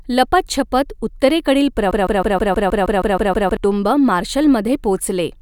लपतछपत उत्तरेकडील प्रवास कुटुंब मार्शलमध्ये पोचले.